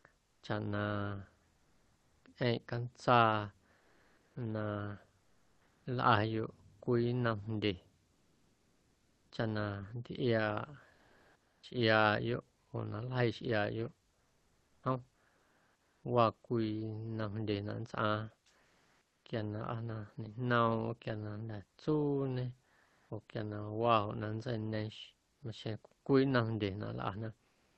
chaꞌ na ñꞌeeⁿꞌ cantsaa na nlꞌayoꞌ cwii nnom jndye chaꞌ na nntꞌiaaꞌ xꞌiaaꞌyoꞌ oo na nljeii xꞌiaaꞌyoꞌ jom waa cwii nnom jndye na nntsꞌaaⁿ quia na aa na ñejnoomꞌm oo quia na jnda̱ tsuuñe oo quia na waa joꞌnaꞌ nntseiñeeⁿ maxjeⁿ cwii nnom jndye na nlꞌana,